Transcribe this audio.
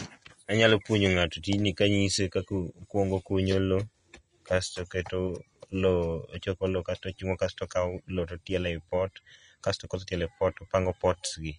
Anyalo puonjo ng'ato tijni kanyise kako kwongo okunyo lowo, kasto oketo lowo ochoko lowo kasto chungo kasto okao lowo to tielo ei pot, kasto kosetiele pot topango pots gi